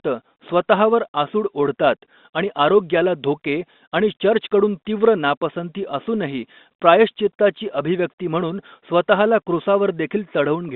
स्वतहावर आसूड ओढतात आणि आरोग्याला धोके आणि चर्चकडून तीव्र नापसंती असूनही प्रायश्चित्ताची अभिव्यक्ती म्हणून स्वतहाला क्रूसावरदेखील चढवून